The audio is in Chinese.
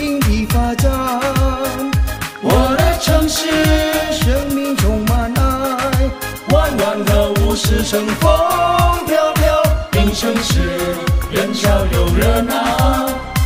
是乘风飘飘，冰城是人潮又热闹，